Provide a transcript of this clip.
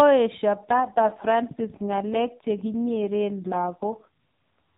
Koesho papa Francis ng'alek chekinyere lakok